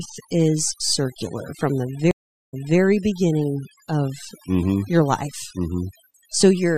is circular from the very beginning of mm-hmm. your life. Mm-hmm. So you're